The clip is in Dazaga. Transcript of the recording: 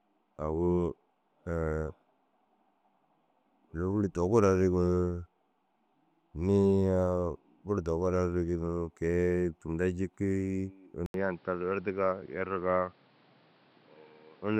Agu môlofur dogu ru errigi ni. Niya buru dogu ru errigi ni kôi tinda jikii unnu yan tarii ru erdigaa errigaa unnu